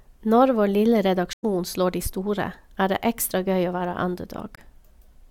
Når vår lille redaksjon slår de store, er det ekstra gøy å være underdog.